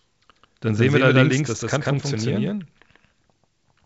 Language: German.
dann sehen wir da links, das kann funktionieren.